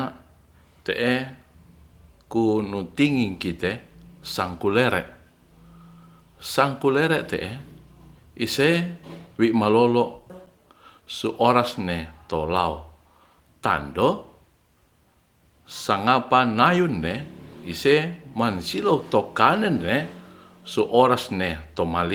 te'e kunut tingi kite sangkulere, sangkulere te'e ise wi malolo su oras ne to lao kando sangapa nayun de mansilo toka nende so oras ne tomalik